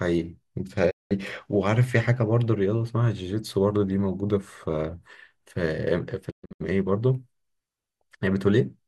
حقيقي متهيألي وعارف في حاجة برضه رياضة اسمها جيجيتسو برضه دي موجودة في في في الام ام اي برضه هي بتقول ايه؟